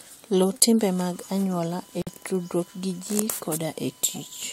Luw timbe mag anyuola e tudruok gi ji koda e tich.